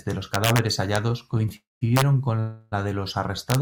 de los cadáveres hallados coincidieron con la de los arrestados